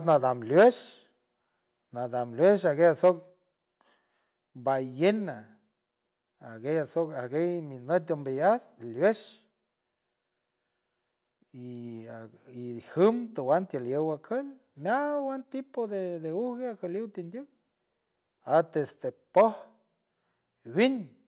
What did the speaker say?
atnadam gliesh, nada gliesh aguiasop ballena, aguey asow, aguey minut hombealleats tiyes, diujum tawan telew wakal neaw un tipo de ague aquiliw tindiuk, antes de pooh vin,